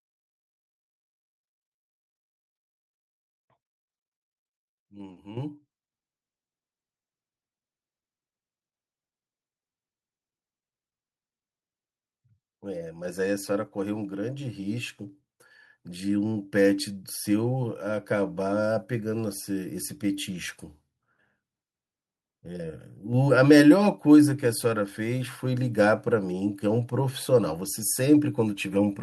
Uhum. É, mas aí a senhora correu um grande risco de um pet seu acabar pegando esse, esse petisco. É, o- a melhor coisa que a senhora fez foi ligar para mim, que é um profissional. Você sempre, quando tiver um